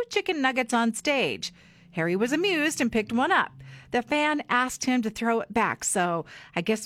chicken nuggets on stage. Harry was amused and picked one up. The fan asked him to throw it back, so I guess